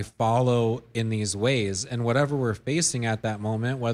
follow in these ways. And whatever we're facing at that moment, whether